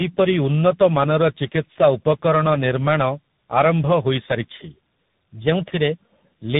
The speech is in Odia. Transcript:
ସେହିପରି ଉନ୍ନତ ମାନର ଚିକିତ୍ସା ଉପକରଣ ନିର୍ମାଣ ଆରମ୍ଭ ହୋଇସାରିଛି ଯେଉଁଥିରେ